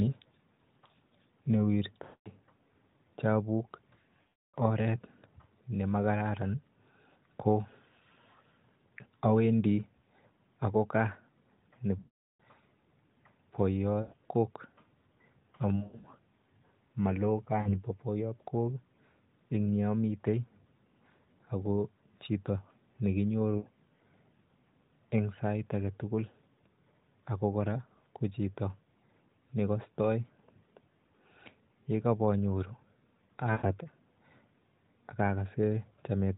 newirtoi chebut oret nemakararan ii ko owendo akoi gaa nebo boiyab kook amun maloo gaa nebo boiyab kook en yeomiten, ako chito nekinyoru en sait agetugulako kora ko chito nekostoi, yekobonyoru, ii akakasen chametab